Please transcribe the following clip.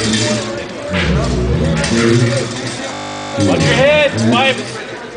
Watch your head, Spivey.